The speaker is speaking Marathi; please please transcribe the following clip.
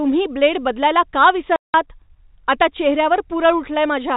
तुम्ही ब्लेड बदलायला का विसरलात? आता चेहऱ्यावर पुरळ उठलंय माझ्या!